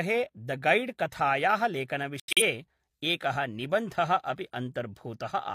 the gad कथायाः लेखनविषये एकः निबन्धः अपि अन्तर्भूतः